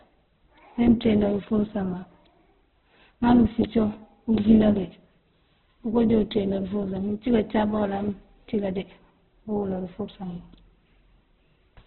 mëënţeend uforësa mak. Ŋal ufúncoŋ unjíinál uwí ooko joo unteendël uforësa, mëëncí káancámpáwul amëëncí kaande ewular uforësa mak.